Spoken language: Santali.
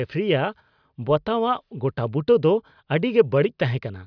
ᱨᱮᱯᱷᱟᱨᱤᱭᱟᱜ ᱵᱟᱛᱟᱣᱟᱜ ᱜᱚᱴᱟᱵᱩᱴᱟᱹ ᱫᱚ ᱟᱹᱰᱤ ᱜᱮ ᱵᱟᱹᱲᱤᱡ ᱛᱟᱦᱮᱸ ᱠᱟᱱᱟ ᱾